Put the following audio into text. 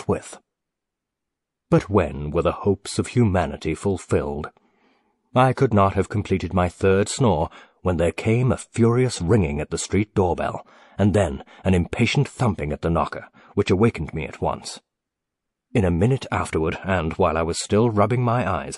forthwith. But when were the hopes of humanity fulfilled? I could not have completed my third snore when there came a furious ringing at the street doorbell, and then an impatient thumping at the knocker, which awakened me at once. In a minute afterward, and while I was still rubbing my eyes,